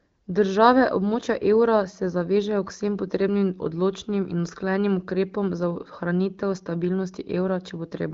Države območja evra se zavežejo k vsem potrebnim odločnim in usklajenim ukrepom za ohranitev stabilnosti evra, če bo treba.